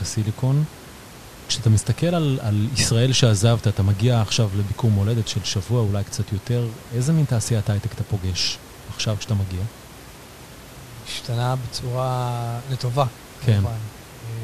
הסיליקון. כשאתה מסתכל על, על ישראל שעזבת, אתה מגיע עכשיו לביקור מולדת של שבוע, אולי קצת יותר, איזה מין תעשיית הייטק אתה פוגש עכשיו כשאתה מגיע? השתנה בצורה לטובה, כן. כמובן.